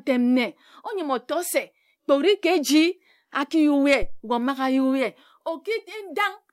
ntem nne o nyəm o to se kpe ori ka eji a ki yue ye we o maghe a yue ye o ki dang